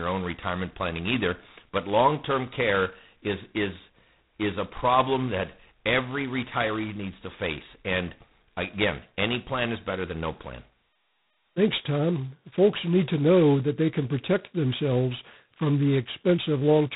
your own retirement planning either. But long term care is is is a problem that every retiree needs to face. And again, any plan is better than no plan. Thanks, Tom. Folks need to know that they can protect themselves from the expensive long